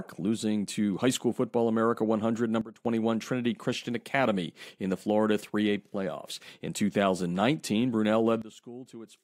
losing to High School Football America 100 number 21 Trinity Christian Academy in the Florida 3A playoffs. In 2019, Brunell led the school to its